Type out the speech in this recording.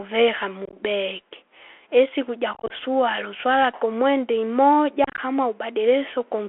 uvika mubegi, isiku jakusuala, uswalake umwenda imoja kama ubadilise ukungi